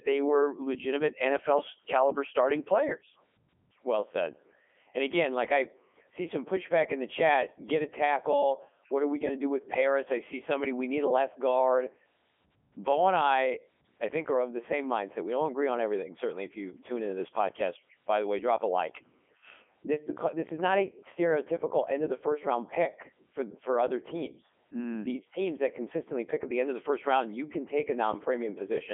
they were legitimate NFL caliber starting players. Well said. And again, like I see some pushback in the chat. Get a tackle. What are we going to do with Paris? I see somebody. We need a left guard. Bo and I, I think, are of the same mindset. We don't agree on everything. Certainly, if you tune into this podcast, by the way, drop a like. This the, this is not a stereotypical end of the first round pick for for other teams. Mm. These teams that consistently pick at the end of the first round, you can take a non premium position.